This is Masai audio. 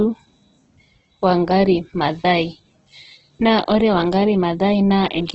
Wangari mathaai naa ore Wangari mathaai naa